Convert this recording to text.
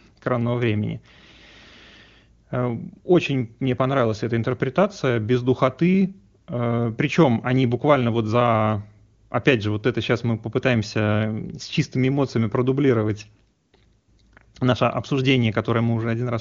экранного времени. Э, очень мне понравилась эта интерпретация, без духоты. Э, Причем они буквально вот за... Опять же, вот это сейчас мы попытаемся с чистыми эмоциями продублировать наше обсуждение, которое мы уже один раз